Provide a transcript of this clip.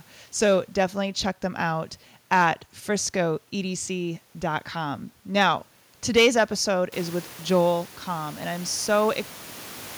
So definitely check them out at friscoedc.com. Now, Today's episode is with Joel Comm, and I'm so excited. Joel's going